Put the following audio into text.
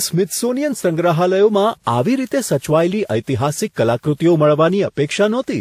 Smithsonian સંગ્રહાલયોમાં આવી રીતે સચવાયેલી ઐતિહાસિક કલાકૃતિઓ મળવાની અપેક્ષા નહોતી.